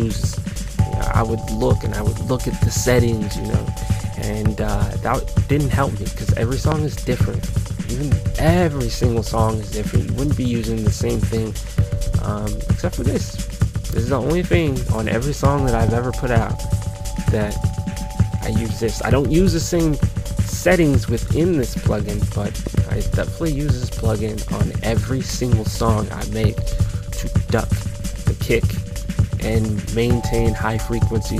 EQs. You know, I would look and I would look at the settings, you know and uh, that didn't help me because every song is different. Even every single song is different. You wouldn't be using the same thing, um, except for this. This is the only thing on every song that I've ever put out that I use this. I don't use the same settings within this plugin, but I definitely use this plugin on every single song I make to duck the kick and maintain high frequencies